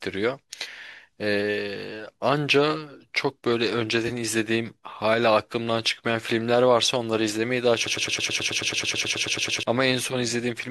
hissettiriyor. Ee, anca çok böyle önceden izlediğim hala aklımdan çıkmayan filmler varsa onları izlemeyi daha çok Ama en son izlediğim filmi